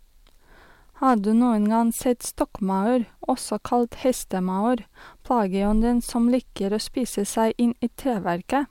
Har du noen gang sett stokkmaur , også kalt hestemaur, plageånden som liker å spise seg inn i treverket?